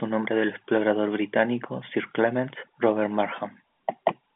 nombre del explorador británico Sir Clements Robert Markham.